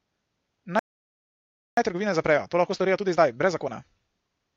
Naj trgovine zaprejo, to lahko storijo tudi zdaj, brez zakona.